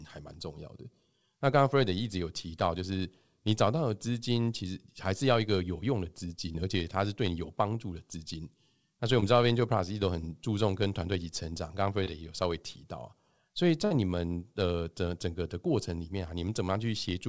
还蛮重要的。那刚刚 f r e d 一直有提到，就是你找到的资金，其实还是要一个有用的资金，而且它是对你有帮助的资金。那所以，我们知道这 n 就 Plus 一都很注重跟团队一起成长。刚刚 e d 也有稍微提到啊，所以在你们的整整个的过程里面啊，你们怎么样去协